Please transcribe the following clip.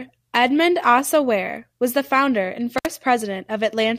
Edmund Asa Ware, was the founder and first president of Atlanta